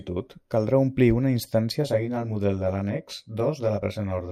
caldrà omplir una instància seguint el model de l'annex dos de la present orde.